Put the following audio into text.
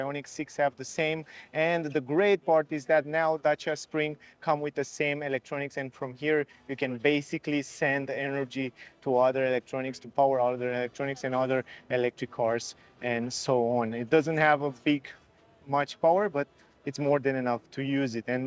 Ioniq 6 have the same. And the great part is that now Dacia Spring come with the same electronics. And from here, you can basically send energy to other electronics, to power other electronics and other electric cars and so on. It doesn't have a big, much power, but it's more than enough to use it. And